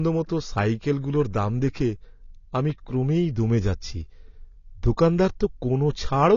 পছন্দমতো সাইকেলগুলোর দাম দেখে আমি ক্রমেই দমে যাচ্ছি। দোকানদার তো কোনও ছাড়ও